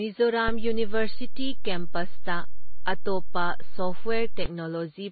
Mizoram university ꯀꯦꯝꯄꯁꯇ ꯑꯇꯣꯞꯄ software technology